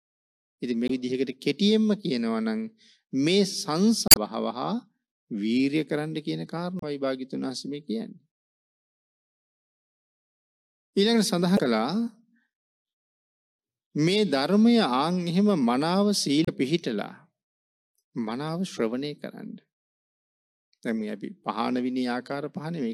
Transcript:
ඉතින් විදිහකට කෙටියෙන්ම කියනවා නම් මේ සංසාරෙන් වහවහා වීරිය කරන්න කියන කාරණාවයි භාග්‍යතුන් වහන්සේ මේ කියන්නේ. ඊළඟට සඳහන් කළා මේ ධර්මය ආන් එහෙම මනාව සීලයක පිහිටලා මනාව ශ්‍රවණය කරන්න. දැන් මේ අපි පහන විනී ආකාර පහනේ මේ